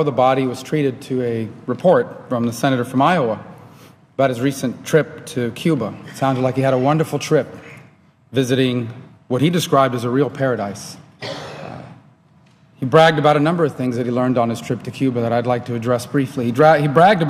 the body was treated to a report from the senator from Iowa about his recent trip to Cuba. It sounded like he had a wonderful trip visiting what he described as a real paradise. Uh, he bragged about a number of things that he learned on his trip to Cuba that I'd like to address briefly. He, he bragged